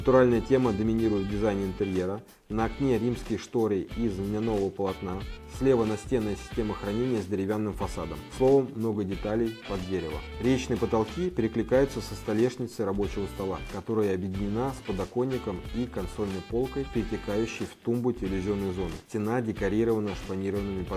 Натуральная тема доминирует в дизайне интерьера. На окне римские шторы из льняного полотна. Слева настенная система хранения с деревянным фасадом. Словом, много деталей под дерево. Речные потолки перекликаются со столешницей рабочего стола, которая объединена с подоконником и консольной полкой, перетекающей в тумбу телевизионной зоны. Стена декорирована шпанированными